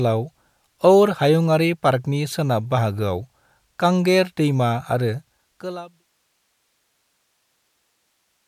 ओंसोलाव और हायुङारि पार्कनि सोनाब बाहागोआव कांगेर दैमा आरो कोलाब दैमानि सेर सेर थोंगोर अन्थायफोर दं।